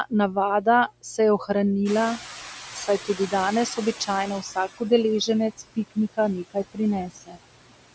navada se je ohranila, saj tudi danes običajno vsak udeleženec piknika nekaj prinese.